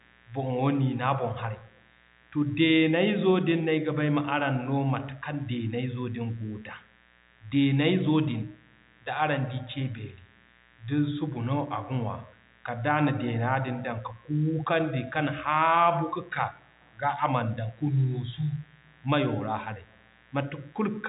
boŋo niina boŋ harey. Too deeney zo din no ayga ba ay ma araŋ no mate kaŋ deeney zo din goo da. Deeney zo din d'a araŋ di Ce Beeri, da subu no aga ŋwa, kal d'a na deena din dan ka kuukandi kan haabu ka ga aman dan ka nuusu mayo ra haray. Mate kulu